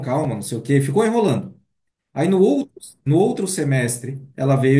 calma, não sei o quê. Ficou enrolando. Aí no outro, no outro semestre, ela veio